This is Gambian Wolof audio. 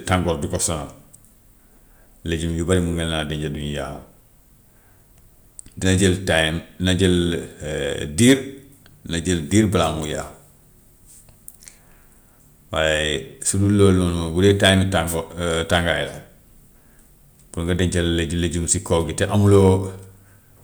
tàngoor du ko sonal, lejum yu bari mun ngeen laa denc du ñu yàqu, dina jël time, na jël diir na jël diir balaa muy yàqu. Waaye su dul loolu noonu moom bu dee time mi tàngoo tàngaay la pour nga denc le- lejum si kow gi te amuloo